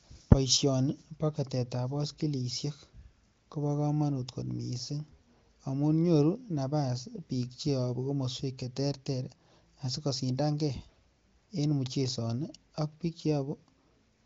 Boishoni boo Ketetab boskilishek kobokomonut kot mising amuun nyoru nabaas biik cheyobu komoswek cheterter asii kosindang'e en muchesoni ak biik cheyobu